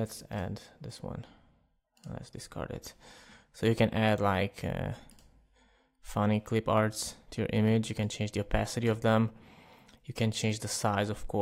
Let's add this one. Let's discard it. So you can add like uh, funny clip arts to your image. You can change the opacity of them. You can change the size, of